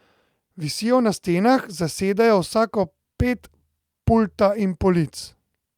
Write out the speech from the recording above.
Visijo na stenah, zasedajo vsako ped pulta in polic.